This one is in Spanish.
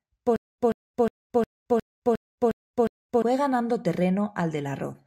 fue ganando terreno al del arroz.